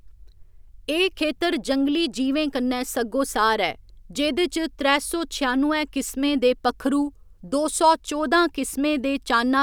एह्‌‌ खेतर जंगली जीवें कन्नै सग्गोसार ऐ, जेह्‌‌‌दे च त्रै सौ छेआनुए किसमें दे पक्खरू, दो सौ चौदां किसमें दे चान्ना